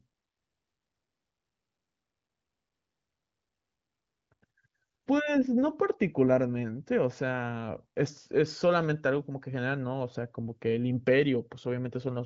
Pues no particularmente, o sea, es, es solamente algo como que general, ¿no? O sea, como que el imperio, pues obviamente son los